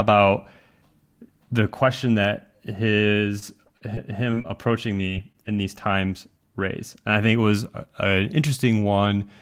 about the question that his him approaching me in these times raise, and I think it was an interesting one